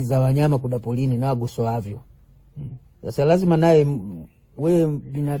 za Wanyama kuda polini nagosoavyo, sasa lazima nawe we binadamu